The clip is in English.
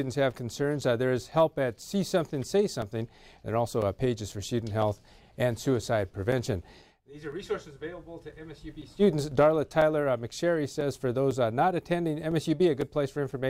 have concerns, uh, there is help at See Something, Say Something, and also uh, pages for student health and suicide prevention. These are resources available to MSUB students. Darla Tyler uh, McSherry says for those uh, not attending MSUB, a good place for information